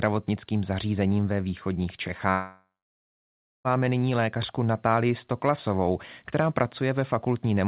zdravotnickým zařízením ve východních Čechách. máme nyní lékařku Natálii Stoklasovou, která pracuje ve fakultní